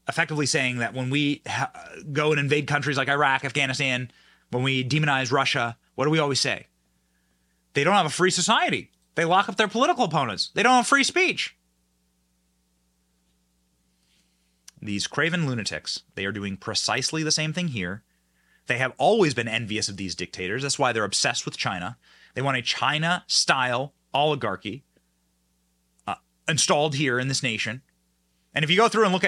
effectively saying that when we ha- go and invade countries like Iraq, Afghanistan, when we demonize Russia, what do we always say? They don't have a free society. They lock up their political opponents. They don't have free speech. These craven lunatics, they are doing precisely the same thing here. They have always been envious of these dictators. That's why they're obsessed with China. They want a China style oligarchy uh, installed here in this nation and if you go through and look